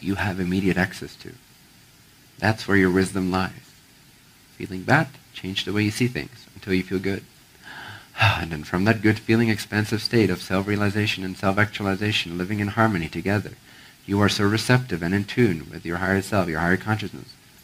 you have immediate access to. That's where your wisdom lies. Feeling bad, change the way you see things until you feel good. And then from that good feeling expansive state of self-realization and self-actualization, living in harmony together, you are so receptive and in tune with your higher self, your higher consciousness,